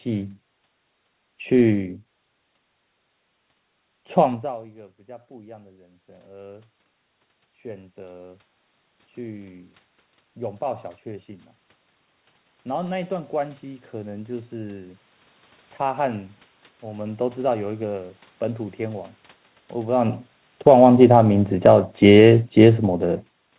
气去创造一个比较不一样的人生，而选择去拥抱小确幸啊。然后那一段关系可能就是他和我们都知道有一个本土天王，我不知道，突然忘记他名字叫杰杰什么的，